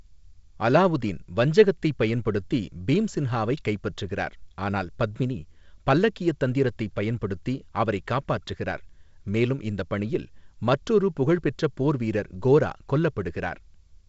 அலாவுதீன் வஞ்சகத்தைப் பயன்படுத்தி பீம்சின்ஹாவைக் கைப்பற்றுகிறார், ஆனால் பத்மினி பல்லக்கியத் தந்திரத்தைப் பயன்படுத்தி அவரை காப்பாற்றுகிறார், மேலும் இந்த பணியில் மற்றொரு புகழ்பெற்ற போர்வீரர் கோரா கொல்லப்படுகிறார்.